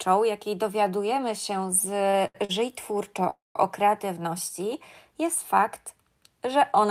jakiej dowiadujemy się z Żyj twórczo o kreatywności, jest fakt, że ona